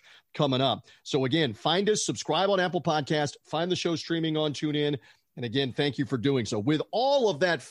coming up. So again, find us, subscribe on Apple Podcast, find the show streaming on TuneIn. And again, thank you for doing so. With all of that